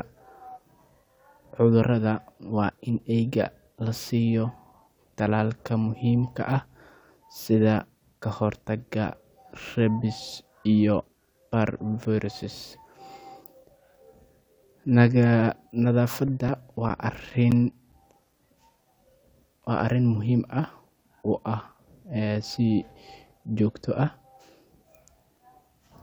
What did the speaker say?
cudurrada, waa in eeyga la siiyo tallaalka muhiimka ah sida ka hortagga rabies iyo parvovirus nadafadha wa arin muhim ah.